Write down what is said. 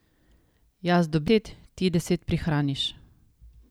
Jaz dobim deset, ti deset prihraniš!